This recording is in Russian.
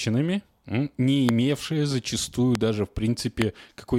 женщинами, не имевшая зачастую даже, в принципе, какой-то